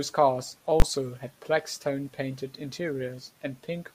cars also had Plextone-painted interiors and